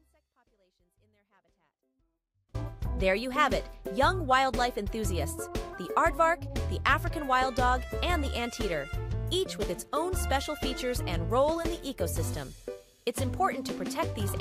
There you have it, young wildlife enthusiasts, the aardvark, the African wild dog, and the anteater, each with its own special features and role in the ecosystem. It's important to protect these